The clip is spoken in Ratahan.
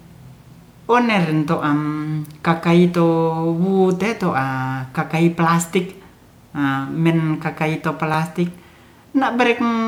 oreemto'an kakaito wuteto'a kakai plastik men kakaito pelastik na'beker